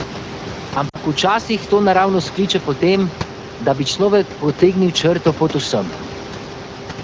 Ampak včasih to naravnost kliče po tem, da bi človek potegnil črto pod vsem.